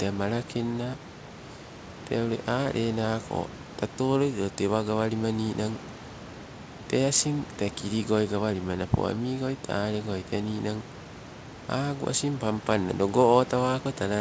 tee malankenna. Tee ule alenako tatoloitolo, tewa gawali ninan, teasin te kiligoi gawalima napo amigo talegoi tee ninang agu asing pang panga, nogo otawako, talala